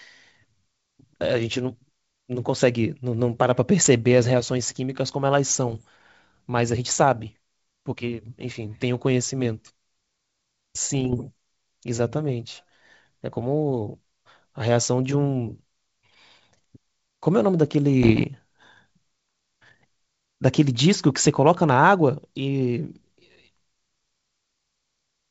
eh, a gente não, não consegue, não, não para pra perceber as reações químicas como elas são. Mas a gente sabe. Porque, enfim, tem o conhecimento. Sim, exatamente. É como a reação de um. Como é o nome daquele. Daquele disco que você coloca na água e.